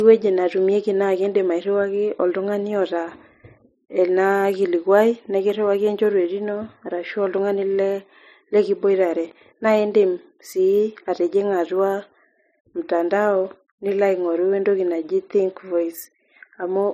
uwoi naidimieki oltungani oata enakilikuai nikiriwaki enchoruet ino arashu oltungani lekiboitare na ekindimsi atijinga atua ormutandao nilo aingoru entoki naji think voice amu